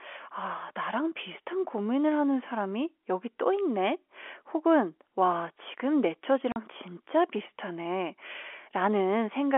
아, 나랑 비슷한 고민을 하는 사람이 여기 또 있네. 혹은, 와, 지금 내 처지랑 진짜 비슷하네. 라는